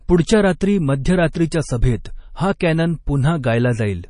पुढच्या रात्री मध्यरात्रीच्या सभेत हा कॅनन पुन्हा गायला जाईल.